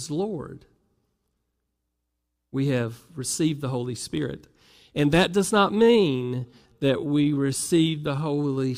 as Lord, we have received the Holy Spirit. And that does not mean that we receive the Holy